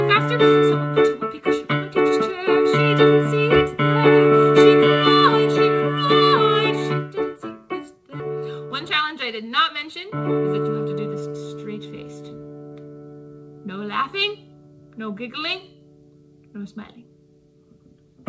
faster, someone put on my teacher's chair. She didn't see it there. She cried, she cried, she didn't see it there. One challenge I did not mention is that you have to do this straight-faced. No laughing, no giggling, no smiling.